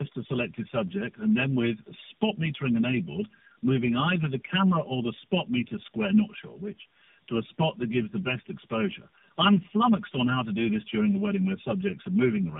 to select his subject and then with spot metering enabled, moving either the camera or the spot meter square, not sure which, to a spot that gives the best exposure. I'm flummoxed on how to do this during a wedding where subjects are moving